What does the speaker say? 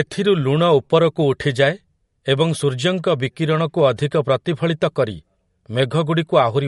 ଏଥିରୁ ଲୁଣ ଉପରକୁ ଉଠିଯାଏ ଏବଂ ସୂର୍ଯ୍ୟଙ୍କ ବିକିରଣକୁ ଅଧିକ ପ୍ରତିଫଳିତ କରି ମେଘଗୁଡ଼ିକୁ ଆହୁରି